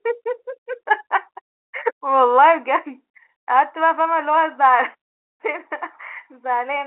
والله بجد قعدت بقى فاهمة اللي هو ازعل زعلانه